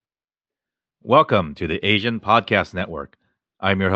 Welcome to the Asian Podcast Network. I'm your